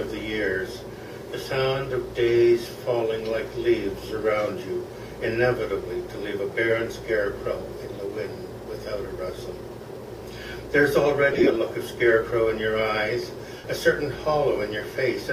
of the years, the sound of days falling like leaves around you, inevitably to leave a barren scarecrow in the wind without a rustle. There's already a look of scarecrow in your eyes, a certain hollow in your face,